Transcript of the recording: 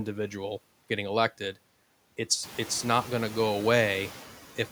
individual getting elected, it's, it's not going to go away if